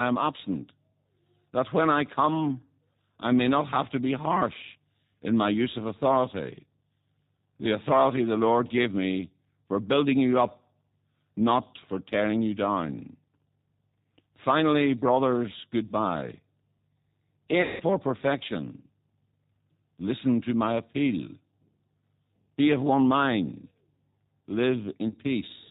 am absent, that when I come, I may not have to be harsh in my use of authority, the authority the Lord gave me for building you up, not for tearing you down. Finally, brothers, goodbye. Aim for perfection. Listen to my appeal. Be of one mind. Live in peace